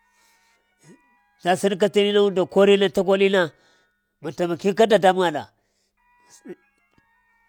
vita sənka mun nda korina takoɗina, itamaka dadambuŋwaɗa,